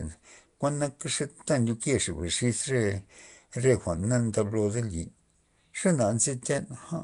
kuan naka ze ndyoke cha re xis re re jwa'n na ndablod ndelin xana nziten aa